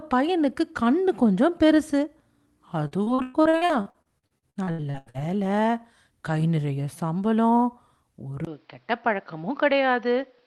பையனுக்கு கண்ணு கொஞ்சம் பெருசு அது ஒரு குறையா நல்ல வேலை கை நிறைய சம்பளம் ஒரு கெட்ட பழக்கமும் கிடையாது